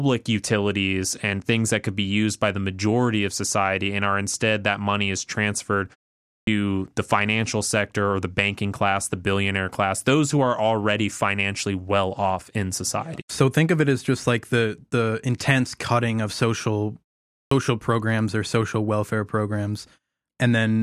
public utilities and things that could be used by the majority of society and are instead that money is transferred to the financial sector or the banking class, the billionaire class, those who are already financially well off in society. So think of it as just like the the intense cutting of social social programs or social welfare programs and then